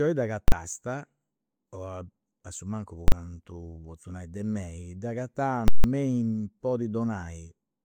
dd'agatast, o assumancus po cantu potzu nai de mei, dd'agatà me i podi donai